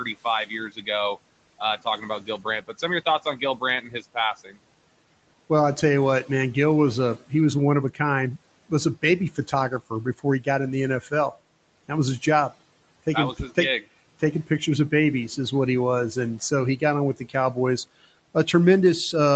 35 years ago uh, talking about Gil Brandt. But some of your thoughts on Gil Brandt and his passing. Well, I tell you what, man, Gil was a he was one of a kind. Was a baby photographer before he got in the NFL. That was his job. Taking, that was his take, gig. Taking pictures of babies is what he was, and so he got on with the Cowboys. A tremendous